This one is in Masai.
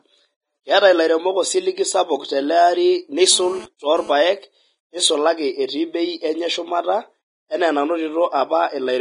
keeta ilairemok osiligi sapuk te ele ari neisul too irpaek neisulaki etii bei enye shumata enaa enanotito apa